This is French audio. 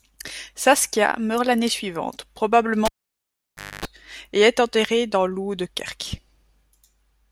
Saskia meurt l'année suivante, probablement et est enterrée dans la Oude Kerk.